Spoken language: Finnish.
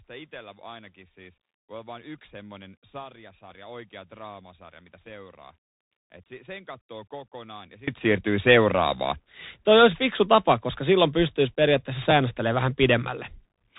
itsellä ainakin siis, voi olla vain yksi semmoinen sarjasarja, oikea draamasarja, mitä seuraa. Et sen katsoo kokonaan ja sitten siirtyy seuraavaan. Toi olisi fiksu tapa, koska silloin pystyisi periaatteessa säännöstelemään vähän pidemmälle.